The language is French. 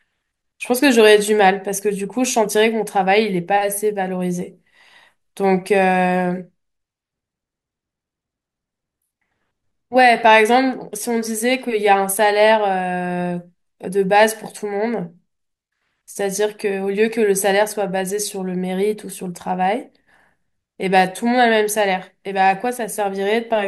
Je pense que j'aurais du mal parce que du coup, je sentirais que mon travail, il n'est pas assez valorisé. Donc, euh, ouais, par exemple, si on disait qu'il y a un salaire euh, de base pour tout le monde, c'est-à-dire qu'au lieu que le salaire soit basé sur le mérite ou sur le travail, et ben tout le monde a le même salaire. Et ben à quoi ça servirait de, par